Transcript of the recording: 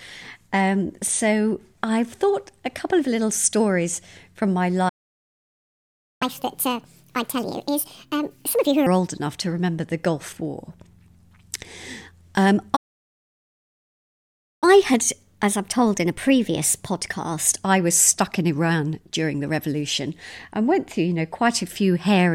Um, so I've thought a couple of little stories from my life that uh, I'd tell you is um, some of you who are old enough to remember the Gulf War. Um, I had, as I've told in a previous podcast, I was stuck in Iran during the revolution and went through, you know, quite a few hairy